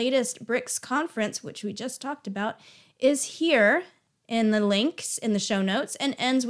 latest BRICS conference, which we just talked about, is here in the links in the show notes and ends